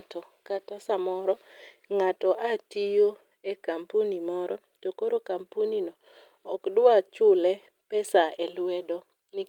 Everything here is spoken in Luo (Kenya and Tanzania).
kata samoro ng'ato a tiyo e kampuni moro to koro kampuni no okdwachule pesa e lwedo